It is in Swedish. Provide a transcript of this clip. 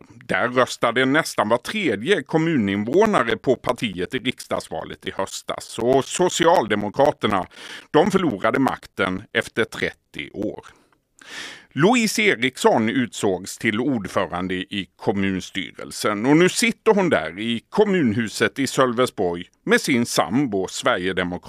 Där röstade nästan var tredje kommuninvånare på partiet i riksdagsvalet i höstas. Och Socialdemokraterna, de förlorade makten efter 30 år. Louise Eriksson utsågs till ordförande i kommunstyrelsen och nu sitter hon där i kommunhuset i Sölvesborg med sin sambo Sverigedemokraternas